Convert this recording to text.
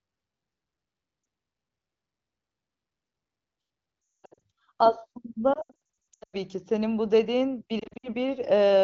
Evet. Aslında tabii ki senin bu dediğin birebir bir e,